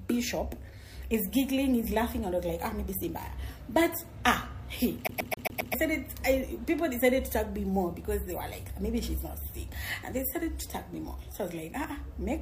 bishop, is giggling, is laughing, and I was like, ah, maybe Simba. But ah, hey, decided, I people decided to tag me more because they were like, maybe she's not sick, and they decided to tag me more. So I was like, ah, ah make,